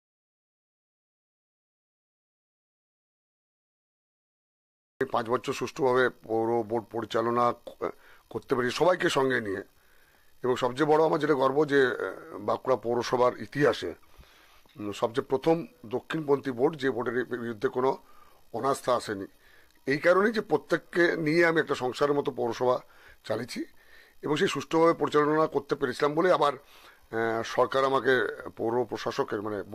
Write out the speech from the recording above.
পাঁচ বছর সুষ্ঠুভাবে পৌর বোর্ড পরিচালনা করতে পেরেছি সবাইকে সঙ্গে নিয়ে এবং সবচেয়ে বড় আমার যেটা গর্ব যে বাঁকুড়া পৌরসভার ইতিহাসে সবচেয়ে প্রথম দক্ষিণপন্থী বোর্ড যে বোর্ডের বিরুদ্ধে কোনো অনাস্থা আসেনি এই কারণেই যে প্রত্যেককে নিয়ে আমি একটা সংসারের মতো পৌরসভা চালিয়েছি এবং সেই সুষ্ঠুভাবে পরিচালনা করতে পেরেছিলাম বলে আবার সরকার আমাকে পৌর প্রশাসকের মানে